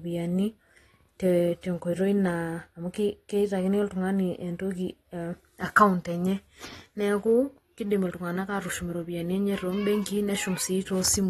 iropiyiani.te nkoitoi te nkoitoi naa, amu kitaikini oltungani account enye neeku kidim oltunganak aatushum iropiyiani enye too simui enye neshum sii too